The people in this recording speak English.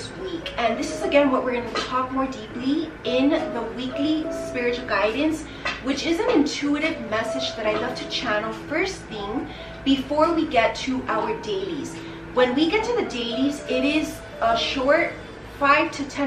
week. And this is again what we're going to talk more deeply in the weekly spiritual guidance, which is an intuitive message that I love to channel first thing before we get to our dailies. When we get to the dailies, it is a short five to 10